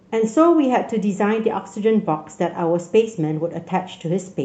and so we had to design the oxygen box that our spaceman would attach to his space